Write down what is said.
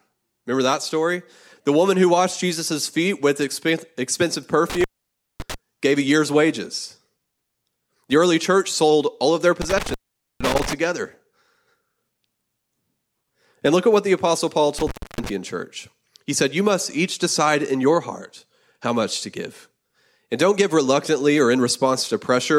Remember that story? The woman who washed Jesus' feet with expensive perfume gave a year's wages. The early church sold all of their together. And look at what the Apostle Paul told Corinthian church. He said, You must each decide in your heart how much to give. And don't give reluctantly or in response to pressure,